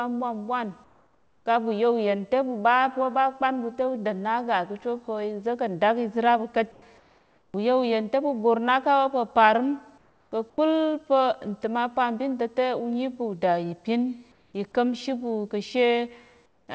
bwaǹ bwaǹ ka ɓu ya uyən te ɓu ɓa pa o ɓa o kpan ɓu te ú den na á ga ka̱ cho pa̱ uza̱ kà̱ ndak izər á ɓu ka̱t. Ɓu ya uyən te, bur na ká̱ awó pa̱ parəm ka̱kul pa̱ ntəm apambin ta̱ te u nyi pa̱ uda ìpin i ka̱mshi ɓu ka̱ she